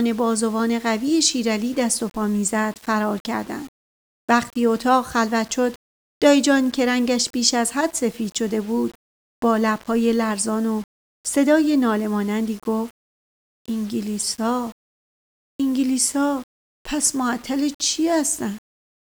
بازوان قوی شیرالی دست و پا میزد فرار کردند. وقتی اتاق خلوت شد دایجان که رنگش بیش از حد سفید شده بود با لبهای لرزان و صدای ناله مانندی گفت انگلیسا انگلیسا پس معطل چی هستن؟